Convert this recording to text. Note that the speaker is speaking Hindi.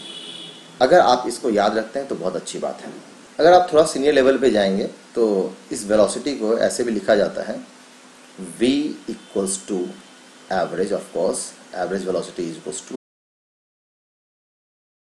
अगर आप इसको याद रखते हैं तो बहुत अच्छी बात है अगर आप थोड़ा सीनियर लेवल पे जाएंगे तो इस वेलोसिटी को ऐसे भी लिखा जाता है v equals to average of course average velocity equals to